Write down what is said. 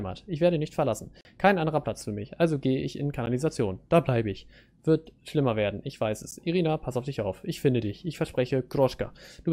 Heimat. Ich werde nicht verlassen. Kein anderer Platz für mich. Also gehe ich in Kanalisation. Da bleibe ich. Wird schlimmer werden. Ich weiß es. Irina, pass auf dich auf. Ich finde dich. Ich verspreche, Groschka. Du